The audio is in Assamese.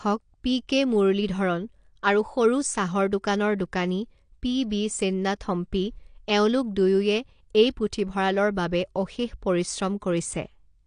পি কে মুৰলীধৰণ আৰু সৰু চাহৰ দোকানৰ দোকানী পি বি চিন্নাথম্পী, এওঁলোক দুয়োয়ে এই পুথিভঁৰালৰ বাবে অশেষ পৰিশ্ৰম কৰিছে।